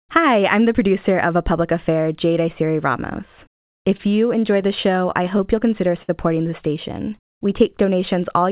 Hi, I'm the producer of A Public Affair, Jade Isiri Ramos. If you enjoy the show, I hope you'll consider supporting the station. We take donations all